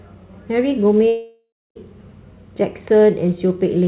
Mary Gomes Jackson and Seow Peck Leng